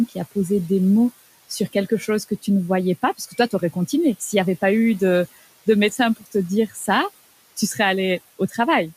qui a posé des mots sur quelque chose que tu ne voyais pas, parce que toi, tu aurais continué. S'il n'y avait pas eu de, médecin pour te dire ça, tu serais allé au travail.